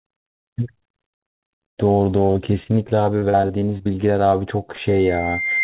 Doğru doğru kesinlikle abi verdiğiniz bilgiler abi çok şey ya Ee,